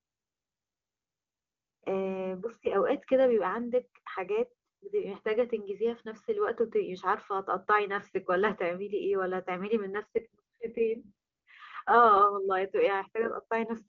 آه، بصي اوقات كده بيبقى عندك حاجات بتبقي محتاجة تنجزيها في نفس الوقت وبتبقي مش عارفة هتقطعي نفسك ولا هتعملي ايه ولا هتعملي من نفسك نسختين اه آه، والله تبقي محتاجة تقطعي نفسك